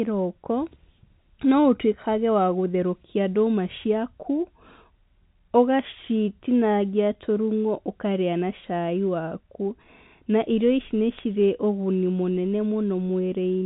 kĩroko, noũtuĩkage wa gũtherũkia ndũma ciaku, ũgacitinangia tũrung'o ũkarĩa na cai waku na irio ici nĩcirĩ ũguni mũnene mũno mwĩrĩ-inĩ